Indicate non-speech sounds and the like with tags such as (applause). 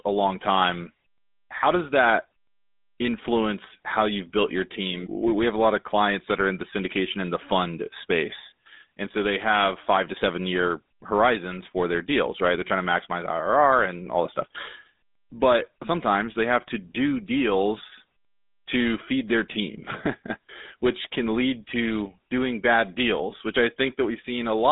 a long time, how does that influence how you've built your team? We have a lot of clients that are in the syndication and the fund space. And so they have five to seven year horizons for their deals, right? They're trying to maximize IRR and all this stuff. But sometimes they have to do deals to feed their team, (laughs) which can lead to doing bad deals, which I think that we've seen a